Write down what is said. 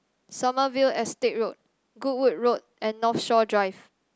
Sommerville Estate Road Goodwood Road and Northshore Drive